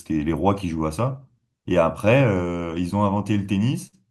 C'était les rois qui jouaient à ça. Et après, euh, ils ont inventé le tennis